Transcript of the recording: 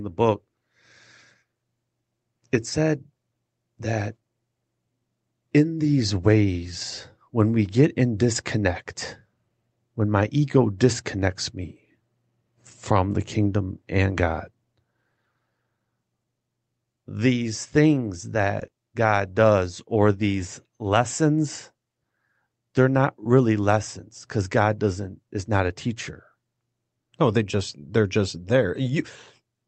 the book it said that in these ways, when we get in disconnect, when my ego disconnects me from the kingdom and God, these things that God does or these lessons, they're not really lessons because God doesn't is not a teacher. No, oh, they just they're just there. You